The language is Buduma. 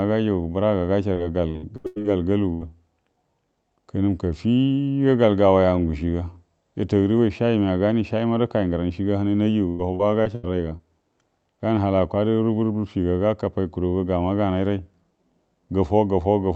gajugu bəraguga gacəar ga gal galu ga, kənəm katiiga gal gaway ‘a ngucie ga yəta gərəguay cieyo miga gani cieyi magurə kay gyəran cie ga hənay nagu guga huba gacəarraga, ga hala kwadərə rəbu rəbu ciege ga kəffai kuraguga gama ganal ray gulfoguffo